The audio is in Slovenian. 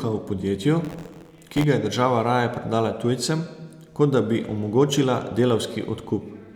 v podjetju, ki ga je država raje prodala tujcem, kot da bi omogočila delavski odkup.